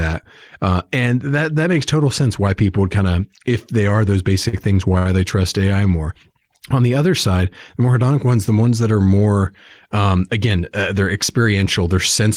that. Uh, and that that makes total sense why people would kind of if they are those basic things why they trust AI more on the other side, the more hedonic ones, the ones that are more, um, again, uh, they're experiential, they're